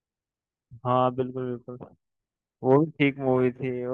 हाँ बिल्कुल बिल्कुल वो भी ठीक मूवी थी और